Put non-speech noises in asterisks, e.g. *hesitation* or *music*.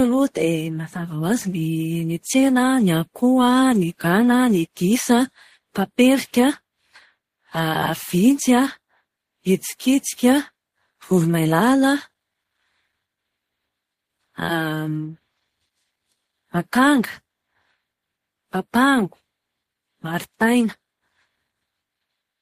aloha dia mazava ho azy ny eny an-tsena a, ny ahoko a, ny gana, ny gisa, papelika, *hesitation* vintsy a, hitsikitsika, voromailala, *hesitation* akanga, papango, maritaina.